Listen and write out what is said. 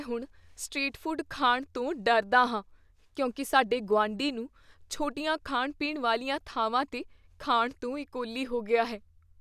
ਹੁਣ street food ਖਾਣ ਤੋਂ ਡਰਦਾ ਹਾਂ ਕਿਉਂਕਿ ਸਾਡੇ ਗੁਆਂਢੀ ਨੂੰ ਛੋਟੀਆਂ ਖਾਣ ਪੀਣ ਵਾਲੀਆਂ ਥਾਵਾਂ 'ਤੇ ਖਾਣ ਤੋਂ ਈਕੋਲੀ ਹੋ ਗਿਆ ਹੈ